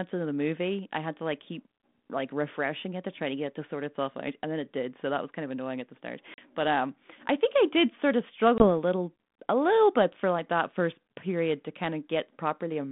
minutes into the movie, I had to like keep like refreshing it to try to get it to sort itself out and then it did so that was kind of annoying at the start but um i think i did sort of struggle a little a little bit for like that first period to kind of get properly